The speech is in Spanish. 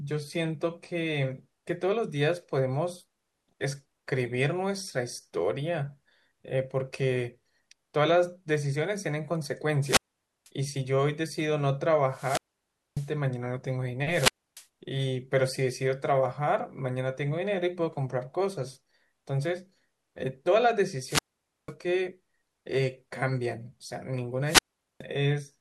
Yo siento que, que todos los días podemos escribir nuestra historia, eh, porque... Todas las decisiones tienen consecuencias y si yo hoy decido no trabajar, mañana no tengo dinero. Y, pero si decido trabajar, mañana tengo dinero y puedo comprar cosas. Entonces, eh, todas las decisiones que eh, cambian. O sea, ninguna es,